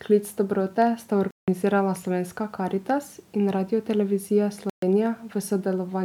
Klic dobrote sta organizirala Slovenska karitas in Radiotelevizija Slovenija v sodelovanju